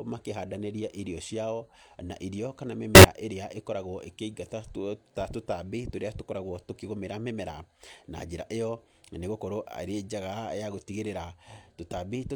makĩhandanĩria irio ciao na irio kana mĩmera ĩrĩa ĩkoragwo ĩkĩingata tũtambi tũrĩa tũkoragwo tũkĩgũmĩra mĩmera. Na njĩra ĩyo nĩ gũkorwo ĩrĩ njega ya gũtigĩrĩra tũtambi